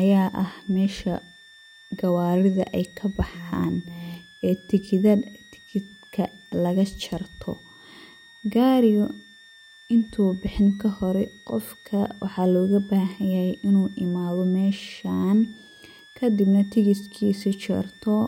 aya ah mesha gawaarida ay kabaxan ee tikitka lagajarto, gaariga intu bixin kahore qofka waxaa loga bahan yahay inu imaado meshan kadibna tikitkiise jarto